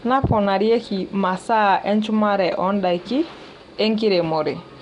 naponarieki masaa enchumare oondaiki enkiremore.